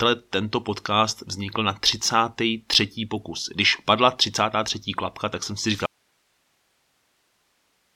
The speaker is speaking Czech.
tento podcast vznikl na 33. pokus. Když padla 33. klapka, tak jsem si říkal,